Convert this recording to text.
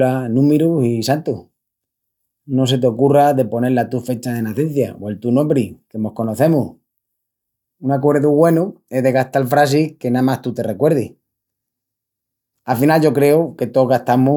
númirus i santus. No se t'ocurra de ponel la tu fecha de nacencia o el tu nombri, que mos conocemus. Un acuerdu güenu es de gastal frasis que namás tú te recuerdis. Afinal yo creu que tous gastamus